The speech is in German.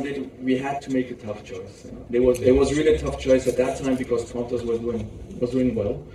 that, we had to make a tough choice. It was it was really a tough choice at that time because Qantas was doing was doing well,